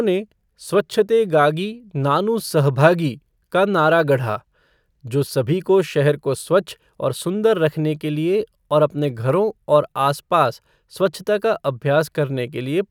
'स्वच्छतेगागि नानु सहभागि' का नारा गढ़ा, जो सभी को शहर को स्वच्छ और सुंदर रखने के लिए और अपने घरों और आसपास स्वच्छता का अभ्यास करने के लिए